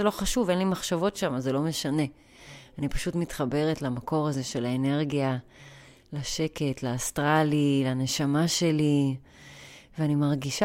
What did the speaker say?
לא חשוב, אין לי מחשבות שם, זה לא משנה. אני פשוט מתחברת למקור הזה של האנרגיה, לשקט, לאסטרלי, לנשמה שלי, ואני מרגישה